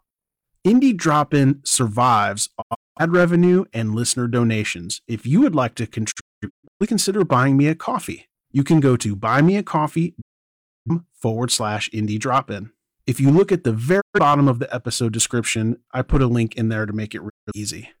Indie Drop In survives off ad revenue and listener donations. If you would like to contribute, please consider buying me a coffee. You can go to buymeacoffee.com forward slash indie drop in. If you look at the very bottom of the episode description, I put a link in there to make it easy.